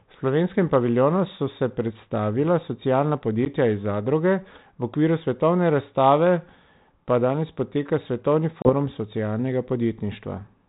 V slovenskem paviljonu so se predstavila socialna podjetja in zadruge, v okviru svetovne razstave pa danes poteka Svetovni forum socialnega podjetništva.